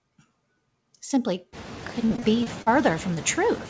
simply couldn't be further from the truth.